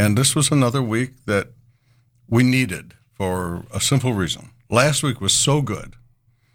And this was another week that we needed for a simple reason. Last week was so good.